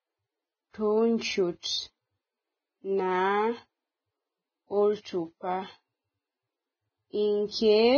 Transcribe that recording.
too nchot oltupa. Inkeek